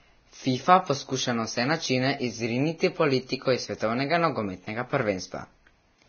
Fifa poskuša na vse načine izriniti politiko iz svetovnega nogometnega prvenstva.